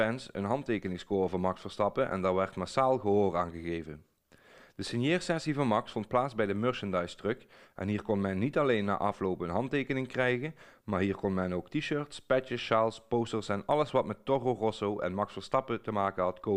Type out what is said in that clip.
1-fans een handtekening van Max Verstappen en daar werd massaal gehoor aan gegeven. De signeersessie van Max vond plaats bij de merchandise truck en hier kon men niet alleen na afloop een handtekening krijgen, maar hier kon men ook t-shirts, patches, sjaals, posters en alles wat met Toro Rosso en Max Verstappen te maken had